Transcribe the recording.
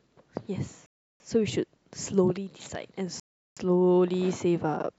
yes we should slowly like and slowly save up